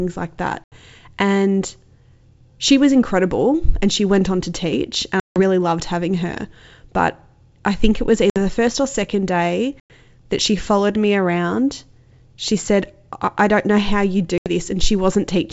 things like that. And she was incredible and she went on to teach, and really loved having her. But I think it was either the first or second day that she followed me around. She said, I don't know how you do this. And she wasn't